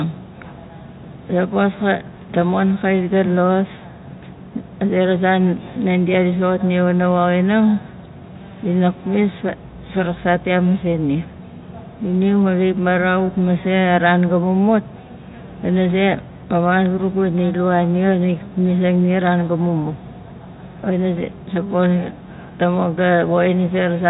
sapos ka- tamon kai ga los a zera zan nandia di soxot nia wana woxinang dina pnis fa- faraksaat ya masei nia xuning ma, gai marawut masei a ran ga mumut pana ze mama zurugu xait na lua nia pnizing nia la ran ga mumut pana ze- sapos ga- tamon ga woxin a zera